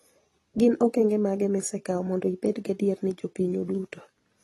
" Gin okenge mage misekawo mondo ibed gadier ni jopinyu duto